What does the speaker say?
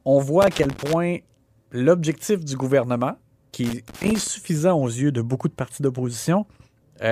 on voit à quel point l'objectif du gouvernement, qui est insuffisant aux yeux de beaucoup de partis d'opposition,